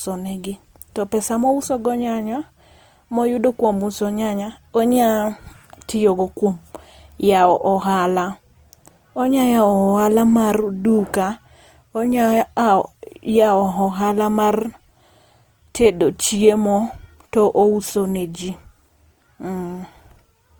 usonegi. To pesa ma ouso go nyanya ma oyudo kuom uso nyanya onya tiyogo kuom yaw ohala. Onya yaw ohala mar duka onya, yaw ohala mar tedo chiemo to ouso ne ji.